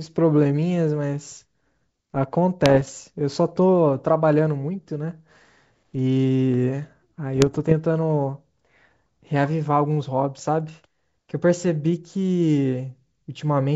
probleminhas, mas acontece. Eu só tô trabalhando muito, né? E aí eu tô tentando reavivar alguns hobbies, sabe? Que eu percebi que ultimamente